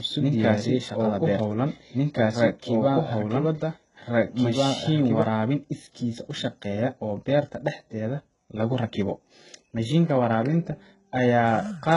isu diyaariyey shaqada beerta. Ninkaasi waxa uu ku hawlan yahay rakibidda mashiin waraabin iskiis u shaqeeya oo beerta dhexdeeda lagu rakibo. Mashiinkan waraabinta ayaa ah